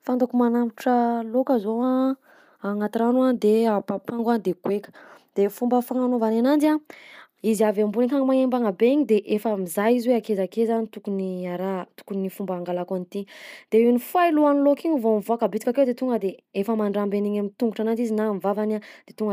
fantako manambotra laoka zao a agnaty rano a de: papango de goeka, de fomba fagnanaovany ananjy a, izy avy ambony akany magnembana be iny de efa mizaha izy hoe akaizakaiza tokony araha tokony fomba angalako an'ity, de une fois i lohan'ny laoka igny vao mivoaka bitsika akeo de tonga de efa mandramby an'igny amy tongotra ananjy izy na amy vavany a de tonga